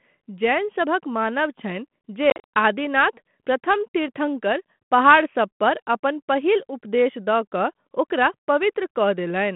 जैनसभक मानब छनि जे आदिनाथ, प्रथम तीर्थङ्कर, पहाड़सभपर अपन पहिल उपदेश दऽ कऽ ओकरा पवित्र कऽ देलनि।